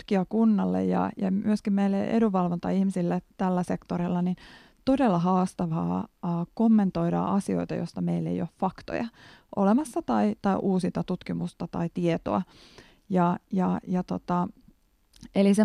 tutkijakunnalle ja, ja myöskin meille edunvalvontaihmisille tällä sektorilla niin todella haastavaa äh, kommentoida asioita, joista meillä ei ole faktoja olemassa tai, tai uusita tutkimusta tai tietoa. Ja, ja, ja tota, Eli